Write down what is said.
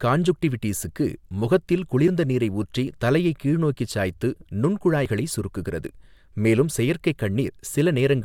கான்ஜுன்க்டிவிடிஸுக்கு, முகத்தில் குளிர்ந்த நீரை ஊற்றி, தலையை கீழ்நோக்கி சாய்த்து, நுண்குழாய்களை சுருக்குகிறது, மேலும் செயற்கை கண்ணீர் சில